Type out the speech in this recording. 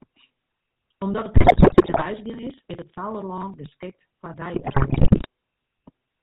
Omdat it net sa fier reizgjen is, is it Sauerlân geskikt foar deireizen.